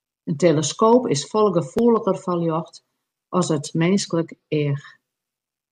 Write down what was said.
In teleskoop is folle gefoeliger foar ljocht as it minsklik each.